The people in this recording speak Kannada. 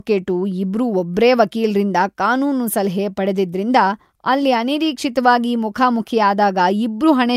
ಅಡ್ವೊಕೇಟು ಇಬ್ರೂ ಒಬ್ರೇ ವಕೀಲ್ರಿಂದ ಕಾನೂನು ಸಲಹೆ ಪಡೆದಿದ್ರಿಂದ ಅಲ್ಲಿ ಅನಿರೀಕ್ಷಿತ್ವಾಗಿ ಮುಖಾಮುಖಿ ಆದಾಗ ಇಬ್ರೂ ಹಣೆ